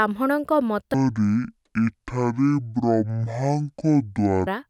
ବ୍ରାହ୍ମଣଙ୍କ ମତରେ ଏଠାରେ ବ୍ରହ୍ମାଙ୍କ ଦ୍ୱାରା